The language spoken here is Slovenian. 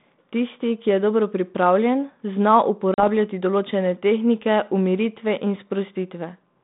Tisti, ki je dobro pripravljen, zna uporabljati določene tehnike umiritve in sprostitve.